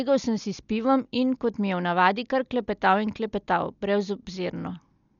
sem si s pivom in, kot mi je v navadi, kar klepetal in klepetal, brezobzirno.